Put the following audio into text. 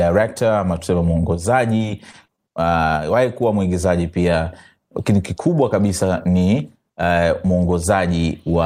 director ama tuseme mwongozaji uh, wahi kuwa mwigizaji pia, lakini kikubwa kabisa ni uh, mwongozaji wa